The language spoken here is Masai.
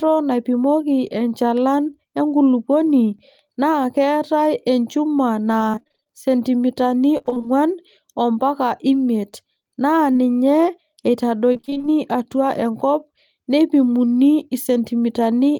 naipimoki enchalan enkulupuoni naa keetae enchuma naa sentimitani oong'wan mpaka imiet naa ninye eitadoikini atua enkop neipimuni isentimitani